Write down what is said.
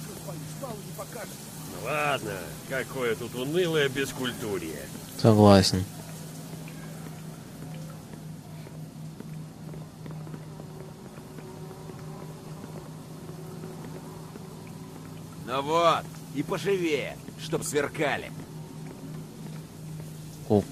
распалю, спалу не покажешь. Ладно, какое тут унылое бескультурье. Согласен. Ну вот, и поживее, чтоб сверкали. Какой